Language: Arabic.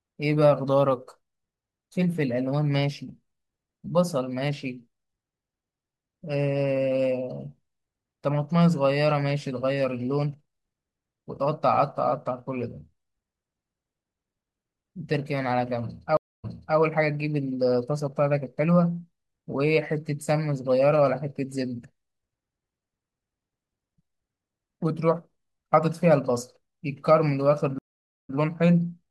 ايه بقى خضارك فلفل ألوان ماشي بصل ماشي آه... طماطماية صغيرة ماشي تغير اللون وتقعد تقطع قطع كل ده تركي من على جنب أول حاجة تجيب الطاسة بتاعتك الحلوة وحتة سمنة صغيرة ولا حتة زبدة وتروح حاطط فيها البصل يتكرمل واخد لون حلو